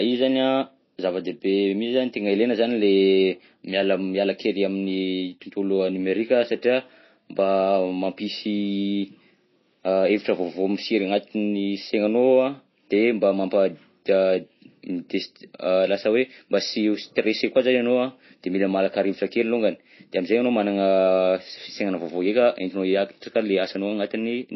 I zany an, zava-dehibe mi zany, tegna ilegna zany le miala, miala kely amin'ny tontolo numerika, satria mba mampisy hevitra vaovao misiry agnatin'ny saignanao an, de mba mampa midestre- lasa hoe mba sy ho stressé koa zany agnao an de mila malaka rivotra kely longany de amizay agnao managna fisaignana vaovao ndreka entinao hiatrika le asanao agnatin'ny